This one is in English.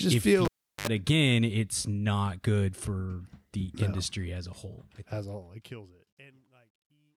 just if feel he again, it's not good for the no, industry as a whole. As a whole, it kills it. And yeah. like he,